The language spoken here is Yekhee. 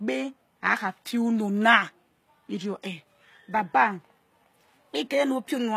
fi uno̱ na ne ri̱ or khe baba he̱ kere nu fi uno